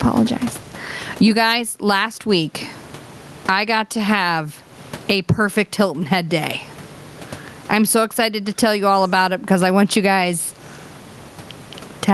apologize. You guys, last week I got to have a perfect Hilton head day. I'm so excited to tell you all about it because I want you guys to